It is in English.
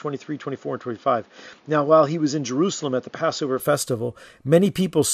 23 24 and 25 now while he was in jerusalem at the passover festival many people